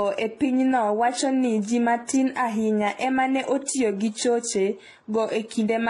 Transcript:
e pinyno wacho ni ji matin ahinya ema ne otiyo gi choche go e kinde ma